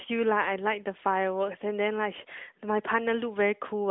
feel like I like the fireworks and then like my partner look very cool